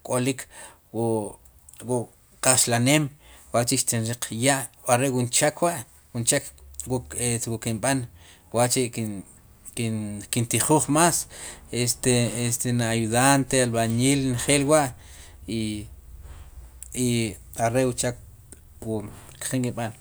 k'olik wu, wu qaxla'neem wachi' xtin riq ya' are' wun chek wa' wun chek wu kinb'an wachi' kintijuj más este, este inayudante albañil njel wa'i, i are' wu chaak tjin kin b'an.